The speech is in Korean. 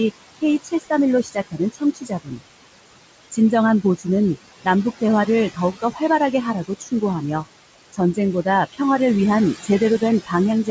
K731로 시작하는 청취자분. 진정한 보수는 남북 대화를 더욱더 활발하게 하라고 충고하며 전쟁보다 평화를 위한 제대로 된 방향 제시를